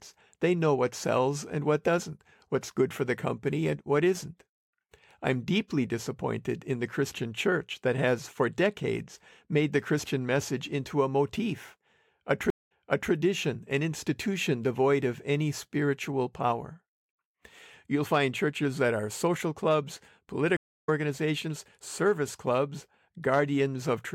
They know what sells and what doesn't, what's good for the company and what isn't. I'm deeply disappointed in the Christian church that has, for decades, made the Christian message into a motif, a tradition, an institution devoid of any spiritual power. You'll find churches that are social clubs, political organizations, service clubs, guardians of